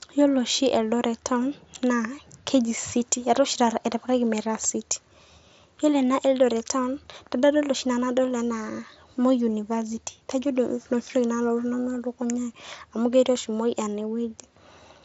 Iyo oshi eldoret town naa keji city naa ore eldoret